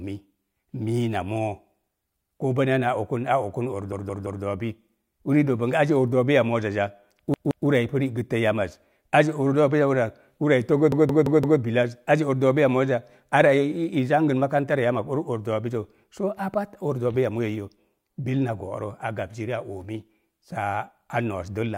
mii na moo, ko bonneya ana okun a okun or do̱o̱bi, uri i doo bonge aze or do̱o̱biya mo̱o̱zazaz ya? Ura ipu ri'gəttə yammaz, aze or do̱o̱biz ya? Ura ura i togo bilaz, aze or do̱o̱biya mo̱o̱z ya? Ara i-i zangən makarantarə yammak ur ar do̱o̱bizə. Soo aa at or do̱o̱biya muyoi yo, bilna go̱'rə a gap ziriya oomii saa aa a noos dəllə